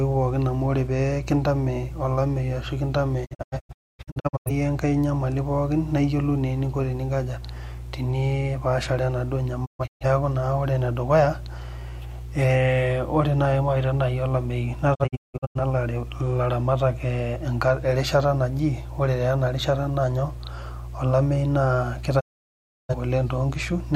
pookin amu oree pee kintame olameyu aashu kintame ake iyie enkae nyamali pookin naa iyiolou naa eninko teniinkajaa teniipashare enaaduo nyamali neeku naa ore ene dukuya ore naaji mawaita naaji olameyu netayioloito naa ilaramatak erishata naaji oree taa ena rishata naa olameyu naa keitanyamal oleng too inkiishu